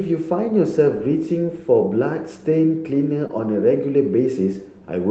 you find yourself reaching for bloodstain cleaner on a regular basis I